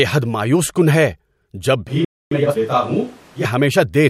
حد مایوس کن ہے! جب بھی میں یہ بس لیتا ہوں، یہ ہمیشہ دیر